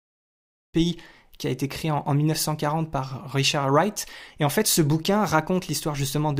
Un enfant du pays, qui a été écrit en, 1940 par Richard Wright. Et en fait, ce bouquin raconte l'histoire justement de